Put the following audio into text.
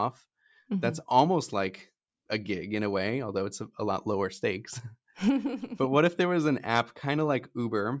off. Mm-hmm. That's almost like a gig in a way, although it's a, a lot lower stakes. but what if there was an app kind of like Uber